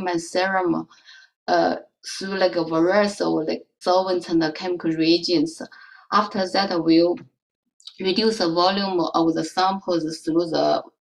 human serum. Uh, through like a various of like solvents and chemical reagents. After that, we'll reduce the volume of the samples through the